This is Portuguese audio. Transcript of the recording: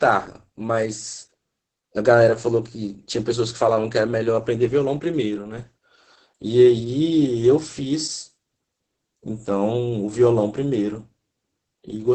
guitarra, mas a galera falou que tinha pessoas que falavam que era melhor aprender violão primeiro, né? E aí eu fiz, então, o violão primeiro. E